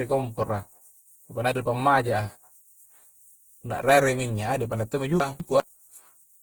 ri komporo a pa nai' di pammaja a punna rere i minya a dipanaung to' mi juku a